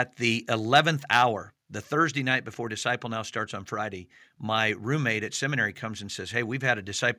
the eleventh hour, the Thursday night before Disciple Now starts on Friday, my roommate at seminary comes and says, Hey, we've had a Disciple